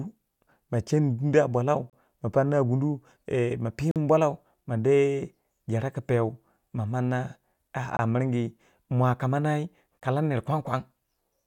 ma chandi duni a bolau ma pinu a gunu ma pinu bolau de jera ku pe ma pana a a mirinyi mwa ka ma nayi kalan ner kon kon